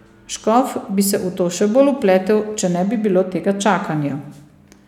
Škof bi se v to še bolj vpletel, če ne bi bilo tega čakanja.